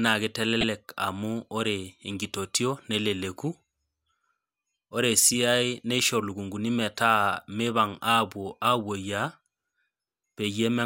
na kitelelek amu ore enkitotio neleleku ore esiai nisho lukunguni metaa meahomo amoyia metaa